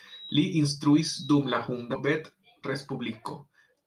Li instruis dum la Hungara Sovetrespubliko,